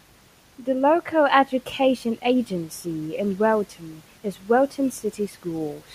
The local education agency in Weldon is Weldon City Schools.